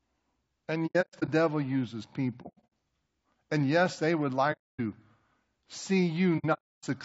And yes, the devil uses people. And yes, they would like to see you not